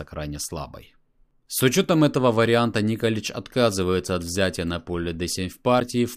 крайне слабой. С учетом этого варианта Николич отказывается от взятия на поле d7 в партии в